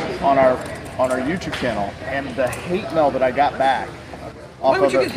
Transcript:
on our on our YouTube channel, and the hate mail that I got back. Why would you get